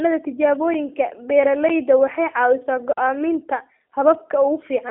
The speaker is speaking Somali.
tijaabooyinka beeralayda waxay caawisaa go'aaminta hababka ugu fiican.